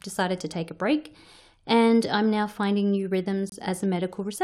decided to take a break. And I'm now finding new rhythms as a medical